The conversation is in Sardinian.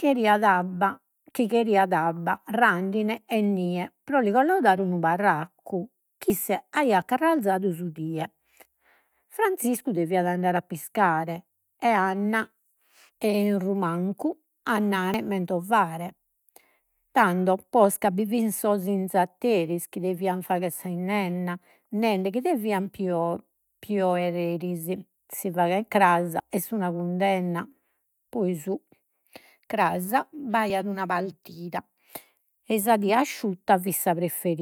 cheriat abba, chi cheriat abba randine e nie pro li collaudare unu barraccu, ch'isse aiat carrarzadu su die, Franziscu deviat andare a piscare, e Anna mancu a mentovare. Tando posca bi fin sos inzatteris chi devian faghere sa 'innenna, nende chi deviat pio- pioere eris, si faghet cras est una cundenna, poi cras b'aiat una partida, ei sa die asciutta fit sa preferida.